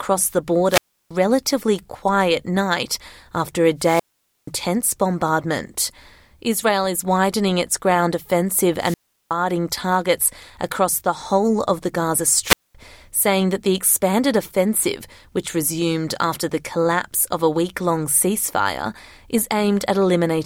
across the border relatively quiet night after a intense bombardment. Israel is widening its ground offensive bombarding targets across the whole of the Gaza Strip, saying that the expanded offensive, which resumed after the collapse of a week long ceasefire, is aimed at eliminating